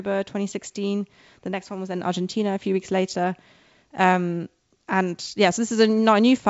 2016. The next one was in Argentina a few weeks later. Um, and yeah, so this is a, not a new